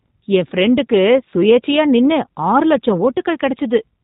என் பிரண்டுக்கு சுயேச்சையா நின்னு ஆறு லட்சம் ஓட்டுக்கள் கிடைச்சுது.